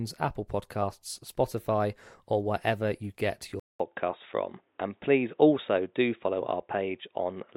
Apple Podcasts, Spotify, or wherever you get your podcasts from. And please also do follow our page on